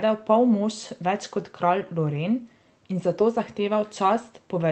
pol mož več kot kralj Loren in zato zahteval čast